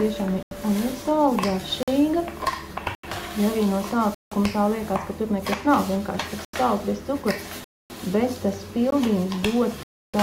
tiešām ir universāla, garšīga. Ja arī no sākuma tā liekas, ka tur nekas nav, vienkārši tik sāls bez cukura, bet tas pildījums dod